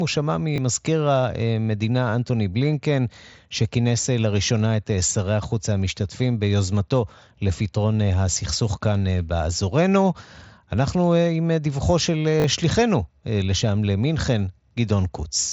הוא שמע ממזכיר המדינה אנטוני בלינקן, שכינס לראשונה את שרי החוץ המשתתפים ביוזמתו לפתרון הסכסוך כאן באזורנו. אנחנו עם דיווחו של שליחנו לשם, למינכן, גדעון קוץ.